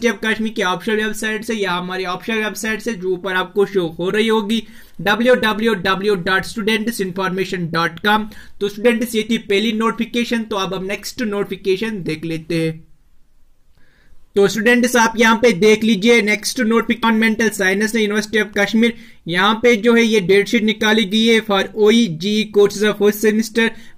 of Kashmir की official website से या हमारी ऑफिशियल वेबसाइट से जो ऊपर आपको शो हो रही होगी www.studentsinformation.com तो स्टूडेंट्स ये थी पहली नोटिफिकेशन तो अब हम नेक्स्ट नोटिफिकेशन देख लेते हैं तो स्टूडेंट्स आप यहाँ पे देख लीजिए नेक्स्ट नोटिफिकेशन एनवायरमेंटल साइंस ने यूनिवर्सिटी ऑफ कश्मीर यहाँ पे जो है ये डेट शीट निकाली गई है for O G courses of first semester